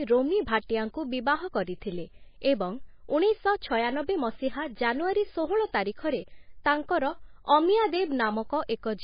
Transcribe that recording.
ରୋମୀ ଭାଟିଆଙ୍କୁ ବିବାହ କରିଥିଲେ ଏବଂ ଉଣେଇଶଶହ ଛୟାନବେ ମସିହା ଜାନୁଆରୀ ଷୋହଳ ତାରିଖରେ ତାଙ୍କର ଅମିୟା ଦେବ ନାମକ ଏକ